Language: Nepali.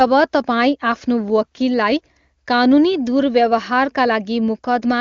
जब तपाईँ आफ्नो वकिललाई कानुनी दुर्व्यवहारका लागि मुकदमा